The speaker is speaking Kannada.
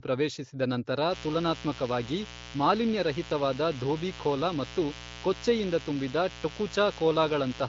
ಪ್ರವೇಶಿಸಿದ ನಂತರ ತುಲನಾತ್ಮಕವಾಗಿ ಮಾಲಿನ್ಯರಹಿತವಾದ ಧೋಬಿ ಖೋಲಾ ಮತ್ತು ಕೊಚ್ಚೆಯಿಂದ ತುಂಬಿದ ಟುಕುಚಾ ಖೋಲಾಗಳಂತಹ